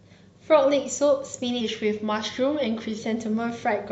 Frog Leg Soup Spinach with Mushroom and Chrysanthemum Fried